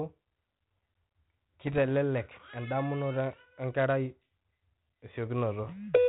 kitelelek endamunoto enkerai te siokinoto